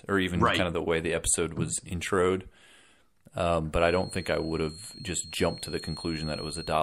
or even right. kind of the way the episode was introed. Um, but I don't think I would have just jumped to the conclusion that it was a